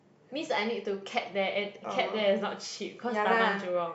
means I need to cab there and cab there is not cheap cause Taman-Jurong